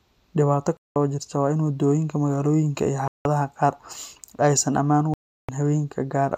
Dhibaato oo jirta waa in waddooyinka magaalooyinka iyo xaafadaha qaar aysan ammaan haweenka